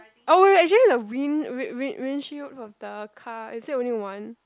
oh wait wait actually the wind wind wind wind shield of the car is it only one